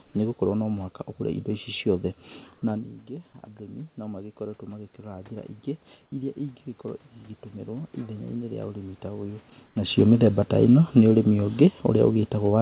nĩgũkorwo no mũhaka ũgũre ĩndo ici ciothe. Na ningĩ arĩmi no magĩkoretwo magĩkĩra njĩra ĩngĩ ĩria ĩngĩgĩkorwo ĩgĩgĩtũmĩrwo ithenya-inĩ rĩa ũrĩmi ta ũyũ. Nacio mĩthemba ta ĩno nĩ ũrĩmi ũngĩ ũrĩa ũgĩtagwo wa